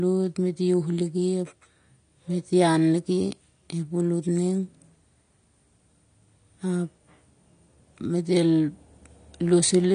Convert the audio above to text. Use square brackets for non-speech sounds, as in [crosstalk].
ulut, met iauh liki ap met ian liki. i ep ulit ning. [hesitation] met el losh salo